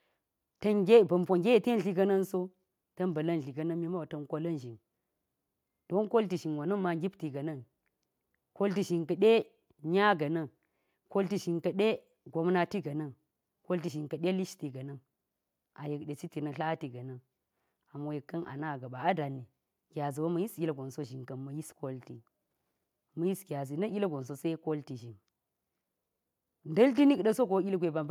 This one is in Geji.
ta̱n la, ba̱npo nge ten dlii ga̱ na̱a̱n so, ta̱n ba̱la̱n dli ga̱na̱a̱n mi ma wu ta̱n kola̱n zhin. don kolti zhin wo na̱ma ngipti ga̱ na̱a̱n. Kolti zhin ka̱ɗe nya ga̱ na̱a̱n, kolti zhin ka̱ɗe gomnati ga̱ na̱a̱n, kolti zhin ka̱ɗe lishti ga̱ na̱a̱n, a yekɗe citi na̱ tlati ga̱ na̱a̱n. a mi wo yek ka̱n a nima ga̱ɓa a dani, gyazi wo ma̱a̱ yis ilgon so, zhin ka̱n ma̱a̱ yis kolti. ma̱a̱ yis gyazi na̱ ilgon so se kolti zhin. Dla̱lti nik ɗa̱ so go ilgwe ba